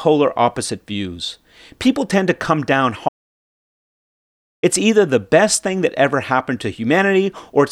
polar opposite views. People tend to come down hard It's either the best thing that ever happened to humanity, or it's